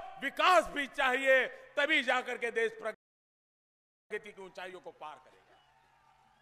विकास भी चाहिए तभी जाकर के देश प्रगति की ऊंचाइयों को पार करे